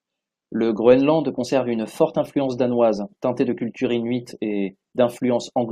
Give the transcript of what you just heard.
Le Groenland conserve une forte influence danoise, teintée de culture inuite et d'influences